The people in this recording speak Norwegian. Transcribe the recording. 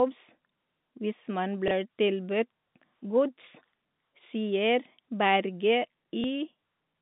obs hvis man blir tilbudt gods, sier Berge i